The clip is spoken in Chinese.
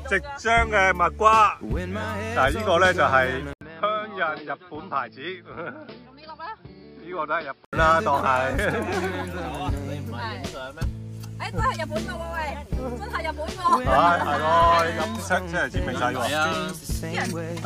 直商嘅蜜瓜，但系呢个咧就系香印日本牌子。用你粒呢个都系日本啦，当系。真系日本喎喂，真系日本喎！系系咯，飲食真系滋味仔喎。大